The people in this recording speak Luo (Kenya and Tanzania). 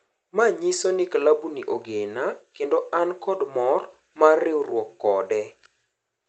Manyiso ni klabu ni ogena kendo and kod mor mar riuruok kode".